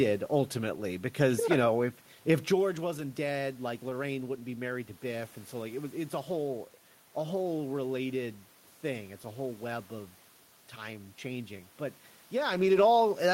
ultimately because yeah. you know if if George wasn't dead, like Lorraine wouldn't be married to Biff, and so like it was it's a whole a whole related thing. It's a whole web of time changing. But yeah, I mean, it all that's